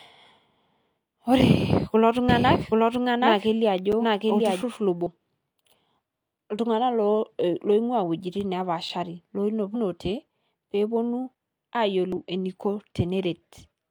ore kulo tung'anak naa kelio ajo olturrur obo iltung'anak loing'uaa iwejitin naapashari loinepunote tene pee eponu aayiolou eniko teneret